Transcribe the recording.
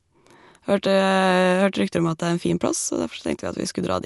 hørte Hørt rykter om at det er en fin plass, så derfor så tenkte vi at vi skulle dra